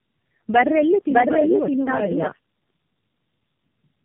బఱ్ఱెల్లు తినువాడు వస్తాడయా